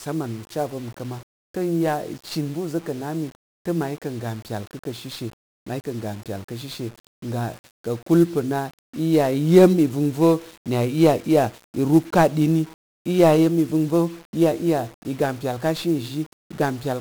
uche va̱ nkam a te ya i chan ve uzo kaami te nya mmayi ka̱ ga mpyal ka̱ ka̱ shishi mmayi ka̱ ga mpyal ka̱ shishi na ngga ka̱kul pa̱ na iya oya̱m ivəngva̱ nna i iya iya i rup ka̱ ɗin yi iya iya̱m va̱ngnva̱ na i iya iya ga mpyal ka̱ shizhi yi ga mpyal